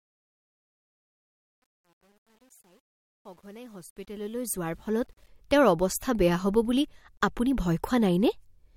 আপোনাৰ মা বৃদ্ধ আৰু দুৰ্বল হোৱালৈ চাই সঘনাই হস্পিটেললৈ যোৱাৰ ফলত তেওঁৰ অৱস্থা বেছি বেয়া হ'ব বুলি আপুনি ভয় খোৱা নাইনে?